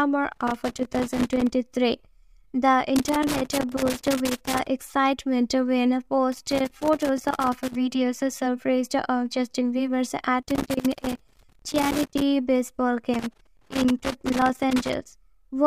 summer of 2023. The internet buzzed with excitement when post photos of videos surfaced of Justin Bieber attending a charity baseball game into Los Angeles. What